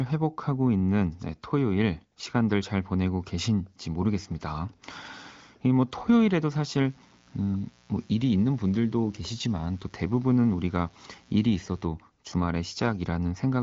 회복하고 있는 네, 토요일 시간들 잘 보내고 계신지 모르겠습니다. 이 뭐 토요일에도 사실 음, 뭐 일이 있는 분들도 계시지만 또 대부분은 우리가 일이 있어도 주말의 시작이라는 생각을